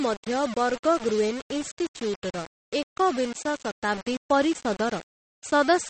ମଧ୍ୟ ବର୍ଗଗ୍ରୁଏନ ଇନଷ୍ଟିଚ୍ୟୁଟର ଏକବିଂଶ ଶତାବ୍ଦୀ ପରିଷଦର ସଦସ୍ୟ